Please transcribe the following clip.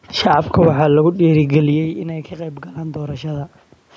Shacabka waxaa lagu dhiirigelinayaa in ay ka qeybgalaan doorashada.